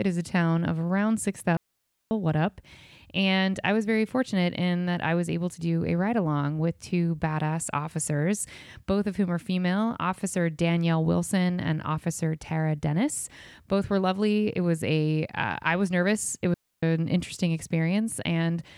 is a town of around 6,000 What up? And I was very fortunate in that I was able to do a ride along with two badass officers, both of whom are female Officer Danielle Wilson and Officer Tara Dennis. Both were lovely. It was a uh, I was nervous. It was an interesting experience. And